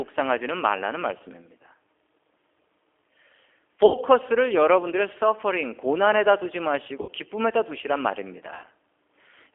묵상하지는 말라는 말씀입니다. 포커스를 여러분들의 서퍼링, 고난에다 두지 마시고 기쁨에다 두시란 말입니다.